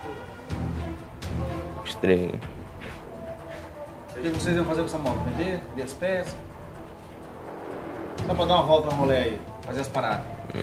Mostrei. O que vocês iam fazer com essa moto? Vender? Vender as peças? Só pra dar uma volta no rolê aí, fazer as paradas.